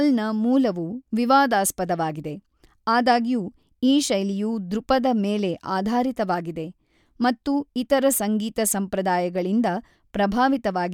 ಮೂಲವು ವಿವಾದಾಸ್ಪದವಾಗಿದೆ, ಆದಾಗ್ಯೂ ಈ ಶೈಲಿಯು ದ್ರುಪದ ಮೇಲೆ ಆಧಾರಿತವಾಗಿದೆ ಮತ್ತು ಇತರ ಸಂಗೀತ ಸಂಪ್ರದಾಯಗಳಿಂದ ಪ್ರಭಾವಿತವಾಗಿದೆ